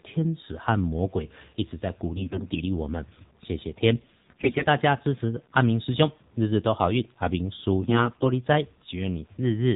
天使和魔鬼，一直在鼓励跟砥砺我们。谢谢天，谢谢大家支持阿明师兄，日日都好运。阿明叔兄玻璃斋，祈愿你日日